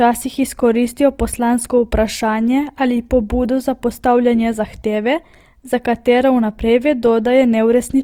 včasih izkoristijo poslansko vprašanje ali pobudo za postavljanje zahteve, za katero vnaprej vedo, da je